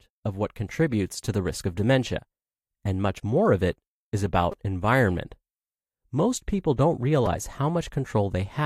of what contributes to the risk of dementia, and much more of it is about environment. Most people don't realize how much control they have,